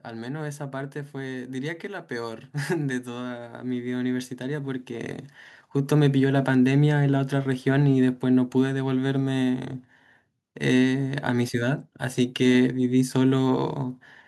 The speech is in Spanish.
al menos esa parte fue, diría que la peor de toda mi vida universitaria porque justo me pilló la pandemia en la otra región y después no pude devolverme eh, a mi ciudad, así que viví solo